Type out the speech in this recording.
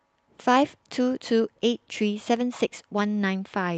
five two two eight three seven six one nine five